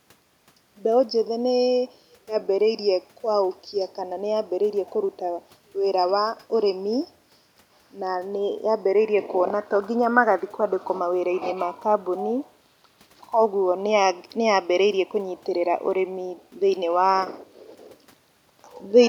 Mbeũ njĩthĩ nĩ yambĩrĩirie kwaũkia, kana nĩ yambĩrĩirie kũruta wĩra wa ũrĩmi, na nĩ yambĩrĩirie kuona to nginya magathiĩ makandĩkwo mawĩra-inĩ ma kambũni, koguo nĩ yambĩrĩirie kũnyitĩrĩra ũrĩmi thĩiniĩ wa, thĩiniĩ